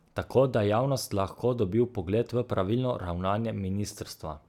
Tako da javnost lahko dobi vpogled v pravilno ravnanje ministrstva.